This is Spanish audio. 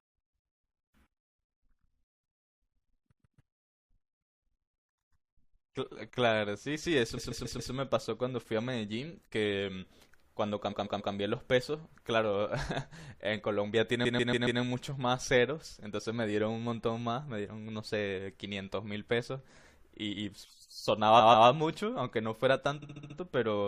Cl- claro, sí, sí, eso me pasó cuando fui a Medellín, que mm, cuando cambié los pesos, claro, En Colombia tienen muchos más ceros, entonces me dieron un montón más, me dieron, no sé, 500 mil pesos y, y sonaba mucho, aunque no fuera tanto, pero,